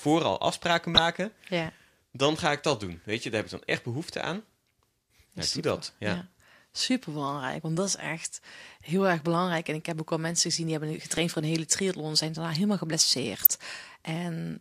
tevoren al afspraken maken. Ja dan ga ik dat doen. Weet je, daar heb ik dan echt behoefte aan. Ja, doe dat. Ja. Super belangrijk, want dat is echt heel erg belangrijk. En ik heb ook al mensen gezien die hebben getraind voor een hele triathlon zijn daarna helemaal geblesseerd. En